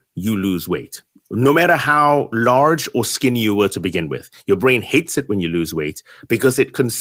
you lose weight no matter how large or skinny you were to begin with. Your brain hates it when you lose weight because it